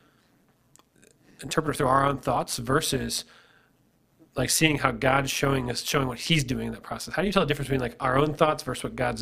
interpret through our own thoughts versus like seeing how God's showing us showing what He's doing in that process. How do you tell the difference between like our own thoughts versus what God's